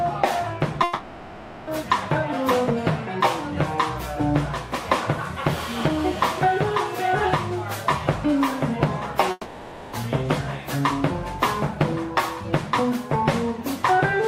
Thank you.